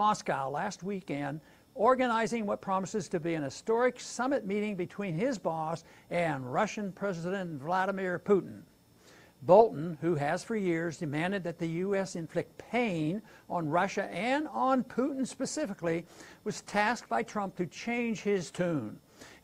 Moscow last weekend organizing what promises to be an historic summit meeting between his boss and Russian President Vladimir Putin. Bolton, who has for years demanded that the U.S. inflict pain on Russia and on Putin specifically, was tasked by Trump to change his tune.